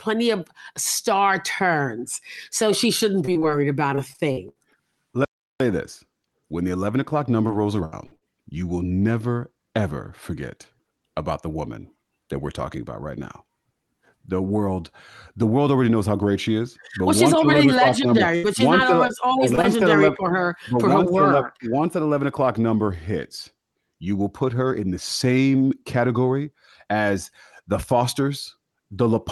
plenty of star turns. So she shouldn't be worried about a thing. Let's say this when the 11 o'clock number rolls around, you will never, ever forget about the woman that we're talking about right now. The world, the world already knows how great she is. well, she's already legendary, number, but she's not always, always legendary 11, for her for her work. once that eleven o'clock number hits, you will put her in the same category as the Fosters, the